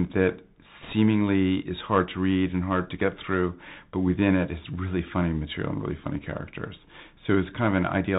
that seemingly is hard to read and hard to get through, but within it is really funny material and really funny characters. So it was kind of an ideal